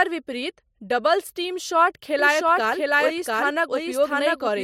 विपरीत, doubles team shot खेलायत काल ओहि स्थानक उपयोग नहि करैत